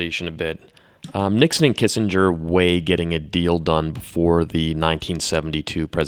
a bit. Um, Nixon and Kissinger weigh getting a deal done before the 1972